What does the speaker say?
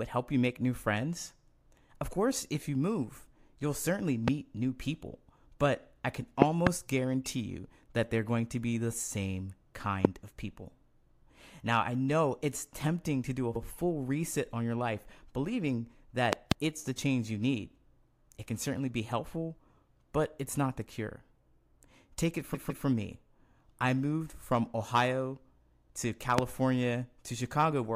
would help you make new friends? Of course, if you move, you'll certainly meet new people, but I can almost guarantee you that they're going to be the same kind of people. Now, I know it's tempting to do a full reset on your life, believing that it's the change you need. It can certainly be helpful, but it's not the cure. Take it from me. I moved from Ohio to California to Chicago, where